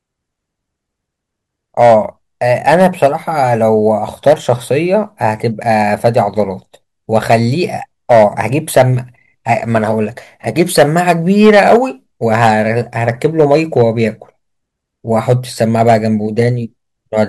اه آه، انا بصراحة لو اختار شخصية هتبقى فادي عضلات واخليه اه هجيب سم ه- ما انا هقولك هجيب سماعة كبيرة قوي وهركب له مايك وهو بياكل واحط السماعة بقى جنب وداني نقعد